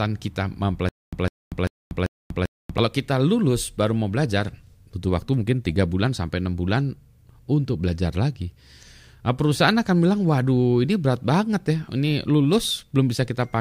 kita mempelajari kalau kita lulus baru mau belajar butuh waktu mungkin tiga bulan sampai enam bulan untuk belajar lagi. Nah, perusahaan akan bilang, waduh ini berat banget ya, ini lulus belum bisa kita